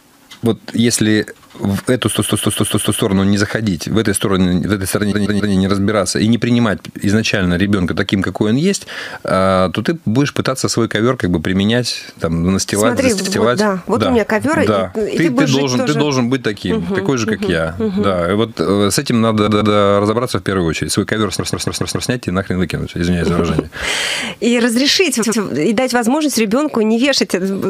вот если в эту сторону не заходить, в этой стороне, в этой стороне не разбираться и не принимать изначально ребенка таким, какой он есть, а, то ты будешь пытаться свой ковер как бы применять, там, настилать, Смотри, застилать. Вот, да. вот да. у меня ковер, да. и, и ты, ты, ты должен, тоже... ты должен быть таким, угу, такой же, как угу, я. Угу. Да, и вот э, с этим надо разобраться в первую очередь. Свой ковер снять и нахрен выкинуть, извиняюсь за выражение. И разрешить, и дать возможность ребенку не вешать